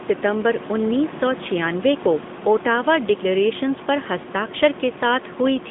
सितंबर उन्नीस सौ छयानवे को ओटावा डिक्लेरेशन्स पर हस्ताक्षर के साथ हुई